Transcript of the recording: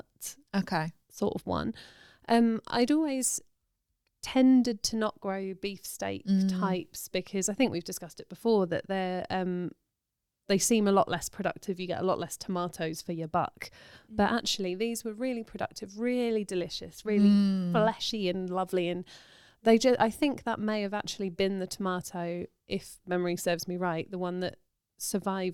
heart. Okay. Sort of one. Um, I'd always tended to not grow beefsteak mm. types because I think we've discussed it before that they're um, they seem a lot less productive. You get a lot less tomatoes for your buck. Mm. But actually, these were really productive, really delicious, really mm. fleshy and lovely. And they just, I think that may have actually been the tomato if memory serves me right, the one that survived